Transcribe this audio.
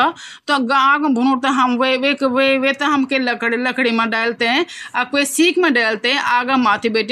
सारी बीमारी वेणी तह अगर वे लार हमपर लेगी तह हम बीमार वे जला वेकी जो